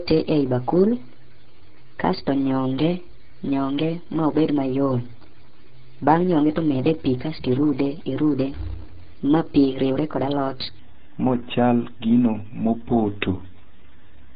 e yi bakul. Kasto nyonge nyonge ma obed mayom. Bang' nyonge to mede pi kasto irude irude ma pi riwre kod alot mochal gino mopoto.